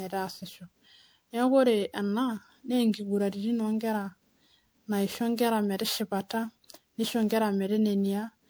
metaasisho .neeku ore ena nkiguraritin naisho nkera metishipata ,nishomo sii metenenia,